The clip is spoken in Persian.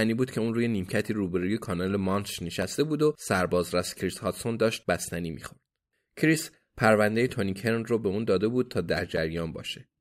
معنی بود که اون روی نیمکتی روبروی کانال مانچ نشسته بود و سرباز راست کریس هاتسون داشت بستنی میخورد کریس پرونده تونی کرن رو به اون داده بود تا در جریان باشه